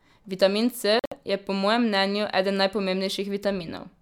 Vitamin C je po mojem mnenju eden najpomembnejših vitaminov.